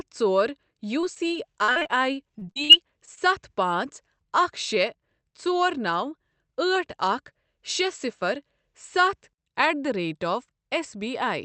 ہَتھ ژور U C I I D سَتھ پانٛژھ اَکھ شےٚ ژور نَو ٲٹھ اَکھ شےٚ صِفَر سَتھ at the rate of S B I.